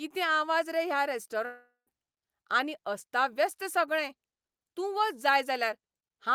कितें आवाज रे ह्या रॅस्टॉरंटांत? आनी अस्ताव्यस्त सगळें. तूं वच जाय जाल्यार, हांव